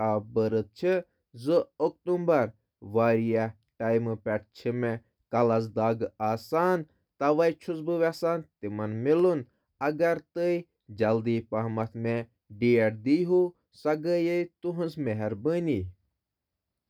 ضروٗرت، مےٚ چھُ واریٛاہَو ؤرۍ یَو پٮ۪ٹھ کلہٕ دود ۔